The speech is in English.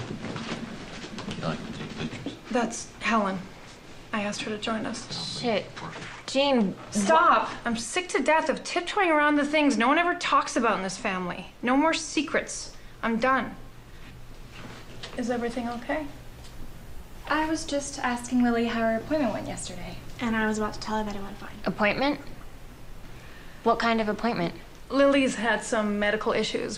You like to take pictures? That's Helen. I asked her to join us. Shit. Jean, stop! What? I'm sick to death of tiptoeing around the things no one ever talks about in this family. No more secrets. I'm done. Is everything okay? I was just asking Lily how her appointment went yesterday. And I was about to tell her that it went fine. Appointment? What kind of appointment? Lily's had some medical issues,